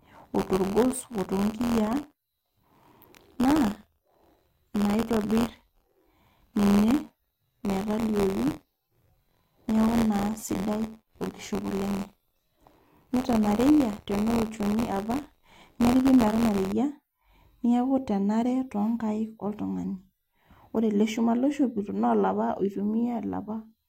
otorgos otoonkiyiaa, naa, naitobir ninye, metalioyu, neeku naa sidai orkishopo lenye. Nitanareyia, tenaa olchoni apa, neripi metanareyia, nieku tenare tonkaik oltung'ani. Ore ele shuma loishopito, nolapa oitumiai ilapa